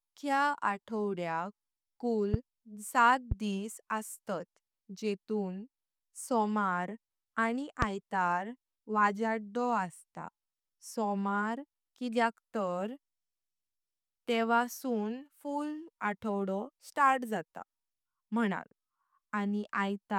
आक्य प्रत्येक आठवड्याक कुल सात दिवस असतात जेथून सोमार आनी आयतार वजाडो अस्त सोमार किद्याक तर तेवा सुन फुल विक स्टार्ट जात मनन आनी आयतार